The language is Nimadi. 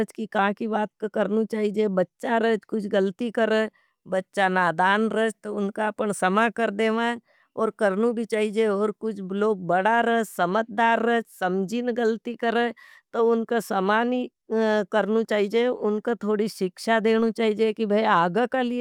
कि का की बात का करनु चाहिए बच्चा रहे कुछ गल्टी कर रहे। बच्चा नादान रहे तो उनका अपने समा कर देवा है और करनु भी चाहिए। और कुछ लोग बड़ा रहे समत्दार रहे समझिन गल्टी कर रहे। तो उनका समानी करनु चाहिए उनका थोड़ी शिक्षा देनु चाहिए कि भाई आग कालिये